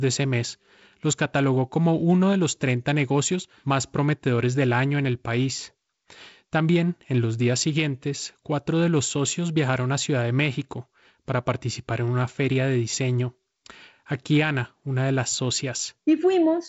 de ese mes, los catalogó como uno de los 30 negocios más prometedores del año en el país. También, en los días siguientes, cuatro de los socios viajaron a Ciudad de México para participar en una feria de diseño aquí Ana, una de las socias. Y fuimos